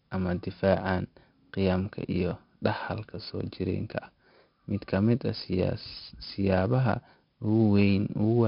ama difaacaan qiyamka iyo dhaxalka soo jireenka ah. Mid ka mid ah siyaabaha ugu